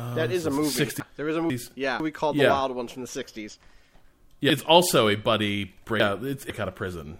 that is a movie. Sixties. Yeah, there is a movie called yeah. The Wild Ones from the sixties. Yeah, it's it's also a buddy break out of prison